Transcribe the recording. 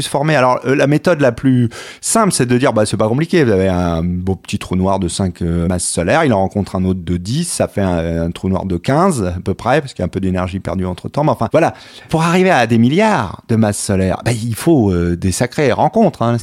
se former. Alors la méthode la plus simple, c'est de dire, bah, c'est pas compliqué, vous avez un beau petit trou noir de 5 masses solaires, il en rencontre un autre de 10, ça fait un, trou noir de 15 à peu près, parce qu'il y a un peu d'énergie perdue entre temps. Mais enfin voilà, pour arriver à des milliards de masses solaires, bah, il faut des sacrées rencontres, hein.